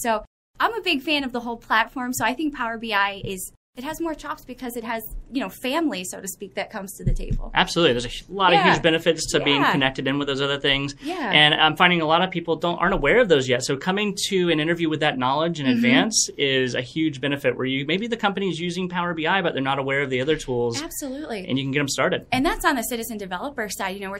So I'm a big fan of the whole platform. So I think Power BI is it has more chops because it has you know family so to speak that comes to the table absolutely there's a lot yeah. of huge benefits to yeah. being connected in with those other things yeah and i'm finding a lot of people don't aren't aware of those yet so coming to an interview with that knowledge in mm-hmm. advance is a huge benefit where you maybe the company's using power bi but they're not aware of the other tools absolutely and you can get them started and that's on the citizen developer side you know we're